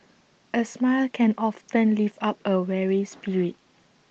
A smile can often lift up A weary spirit